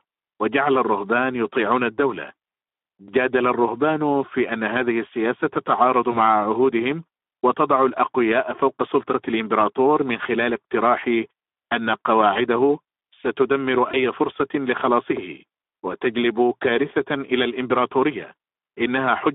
وجعل الرهبان يطيعون الدولة جادل الرهبان في أن هذه السياسة تتعارض مع عهودهم وتضع الأقوياء فوق سلطة الإمبراطور من خلال اقتراح أن قواعده ستدمر أي فرصة لخلاصه وتجلب كارثة إلى الإمبراطورية إنها